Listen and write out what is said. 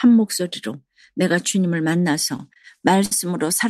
한 목소리로 내가 주님을 만나서 말씀으로